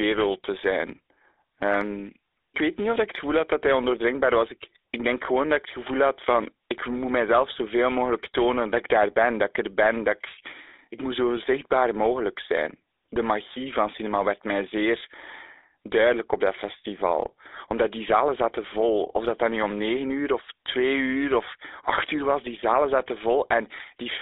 wereld te zijn. Ehm, ik weet niet of ik het gevoel had dat hij ondoordringbaar was. Ik, ik denk gewoon dat ik het gevoel had van... Ik moet mijzelf zoveel mogelijk tonen dat ik daar ben, dat ik er ben. Dat ik, ik moet zo zichtbaar mogelijk zijn. De magie van cinema werd mij zeer duidelijk op dat festival. Omdat die zalen zaten vol. Of dat dat nu om negen uur of twee uur of acht uur was, die zalen zaten vol. En die